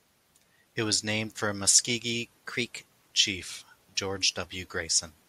It was named for a Muscogee Creek chief, George W. Grayson.